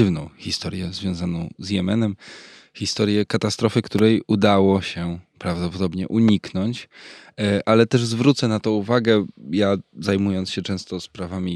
historię związaną z Jemenem. Historię katastrofy, której udało się prawdopodobnie uniknąć, e, ale też zwrócę na to uwagę. Ja, zajmując się często sprawami